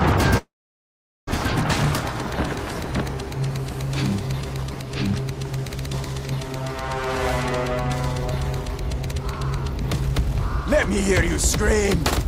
Let me hear you scream!